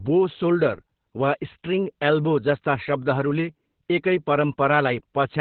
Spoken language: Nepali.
बो सोल्डर वा स्ट्रिङ एल्बो जस्ता शब्दहरूले एकै परम्परालाई